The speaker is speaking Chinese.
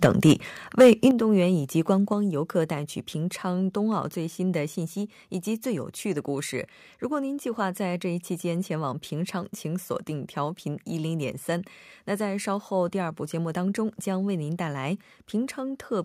等地，为运动员以及观光游客带去平昌冬奥最新的信息以及最有趣的故事。如果您计划在这一期间前往平昌，请锁定调频一零点三。那在稍后第二部节目当中，将为您带来平昌特